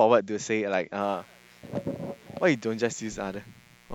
forward to say like uh why you don't just use other